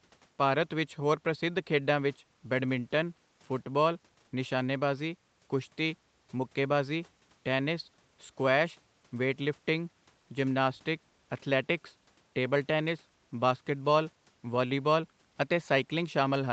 ਭਾਰਤ ਵਿੱਚ ਹੋਰ ਪ੍ਰਸਿੱਧ ਖੇਡਾਂ ਵਿੱਚ ਬੈਡਮਿੰਟਨ, ਫੁੱਟਬਾਲ, ਨਿਸ਼ਾਨੇਬਾਜ਼ੀ, ਕੁਸ਼ਤੀ, ਮੁੱਕੇਬਾਜ਼ੀ, tennis, squash, weightlifting, gymnastic, athletics, table tennis, basketball, volleyball ਅਤੇ ਸਾਈਕਲਿੰਗ ਸ਼ਾਮਲ